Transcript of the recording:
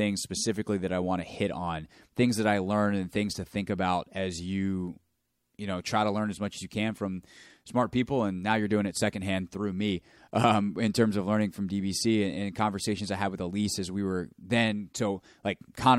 things specifically that I want to hit on, things that I learned and things to think about as you, you know, try to learn as much as you can from smart people, and now you're doing it secondhand through me um, in terms of learning from DBC and, and, conversations I had with Elise as we were then. So, like, Connor